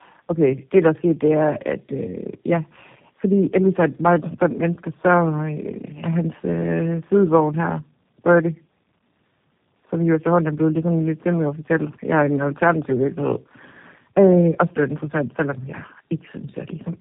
Okay, det der er sket, det er, at øh, ja, fordi Elvis er et meget interessant menneske, så øh, er hans øh, sidevogn her, Birdie, som jo efterhånden er blevet lidt, sådan lidt semi-officiel. Jeg er en alternativ virkelighed. Øh, Øh, også blev det interessant, selvom jeg ikke synes, jeg ligesom